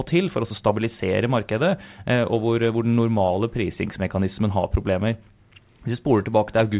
må til for å stabilisere markedet, eh, og hvor, hvor den normale prisingsmekanismen har problemer. Hvis vi spoler tilbake til